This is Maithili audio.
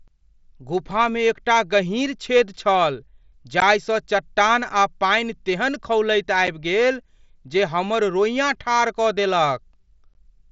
गुफामे एकटा गहींर छेद छल जाहिसँ चट्टान आ पानि तेहन खौलैत आबि गेल जे हमर रोइयाँ ठाढ़ कऽ देलक।